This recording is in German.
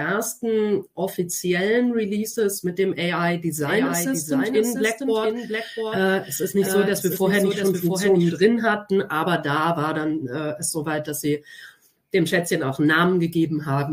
ersten offiziellen Releases mit dem AI Design Assistant in Blackboard. Äh, es ist nicht so, dass wir vorher nicht schon Funktionen drin hatten, aber da war dann äh, es soweit, dass sie dem Schätzchen auch einen Namen gegeben haben